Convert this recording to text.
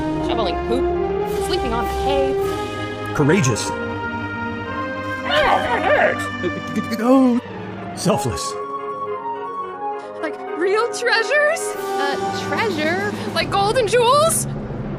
Shoveling poop, sleeping on the hay courageous. Ow, that hurts! Go! Selfless. Like real treasures? Uh, treasure? Like gold and jewels?